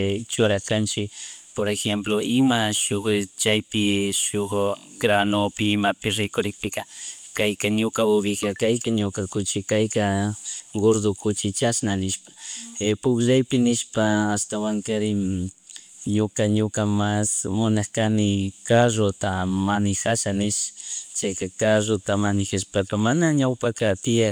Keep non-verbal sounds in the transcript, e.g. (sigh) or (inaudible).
churarkanchik por ejemplo ima shuk chaypi shuk granopi imapi rikurikpika kayka ñuka oveja, kayka ñuka cuchi, kayka (hesitation) gordo kuchi chashna nishpa (noise) pukllaypi nishpa ashtawankari ñuka, ñuka mas mungkani carota manejasha nesh chayka carota manejashpaka mana ñawpaka